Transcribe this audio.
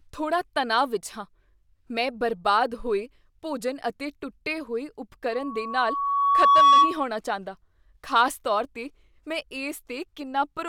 ਥੋੜ੍ਹਾ ਤਣਾਅ ਵਿਚ ਹਾਂ, ਮੈਂ ਬਰਬਾਦ ਹੋਏ ਭੋਜਨ ਅਤੇ ਟੁੱਟੇ ਹੋਏ ਉਪਕਰਨ ਦੇ ਨਾਲ ਖ਼ਤਮ ਨਹੀਂ ਹੋਣਾ ਚਾਹੁੰਦਾ, ਖ਼ਾਸ ਤੌਰ 'ਤੇ ਮੈਂ ਇਸ 'ਤੇ ਕਿੰਨਾ